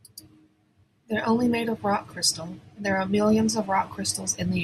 They're only made of rock crystal, and there are millions of rock crystals in the